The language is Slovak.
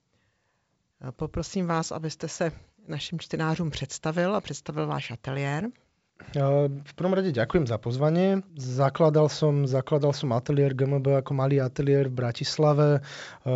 Poprosím vás, abyste se našim čtenářům představil a představil váš ateliér. V prvom rade ďakujem za pozvanie. Zakladal som, zakladal som ateliér GMB ako malý ateliér v Bratislave, e,